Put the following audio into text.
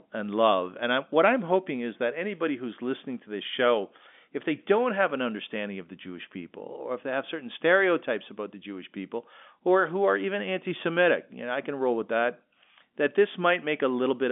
and love. And I, what I'm hoping is that anybody who's listening to this show, if they don't have an understanding of the Jewish people, or if they have certain stereotypes about the Jewish people, or who are even anti Semitic, you know, I can roll with that that this might make a little bit